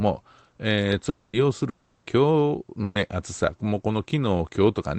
も、えー、つ要する今日のね、暑さ、もうこの昨日、今日とか